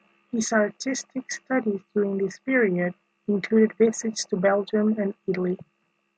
His artistic studies during this period included visits to Belgium and Italy.